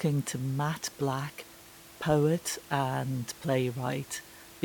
to Matt Black, poet and playwright,